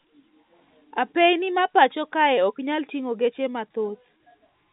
Apeini ma pacho kae oknyal ting`o geche mathoth